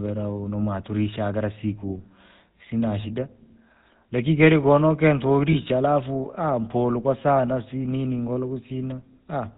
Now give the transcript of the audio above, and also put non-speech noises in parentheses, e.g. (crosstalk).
huu noaturisha kira siku. Isina shinda, lakikiri kiriko kintu koisha alafu (hesitation) mpulu kwsana sijui nini ngola kusina,